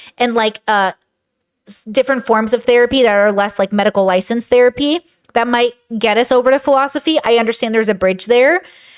and like uh, different forms of therapy that are less like medical license therapy that might get us over to philosophy. I understand there's a bridge there.